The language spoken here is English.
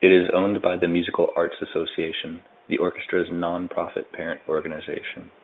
It is owned by the Musical Arts Association, the orchestra's non-profit parent organization.